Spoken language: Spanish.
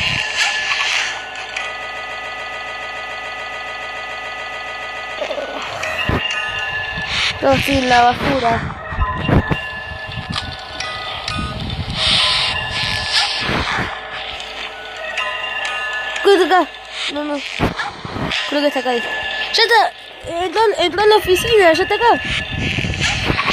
No, sin la basura. Acá. No, no. Creo que está acá. Ya está. Entró, en la oficina. Ya está acá.